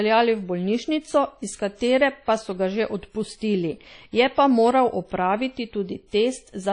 odpeljali v bolnišnico, iz katere pa so ga že odpustili, je pa moral opraviti tudi test za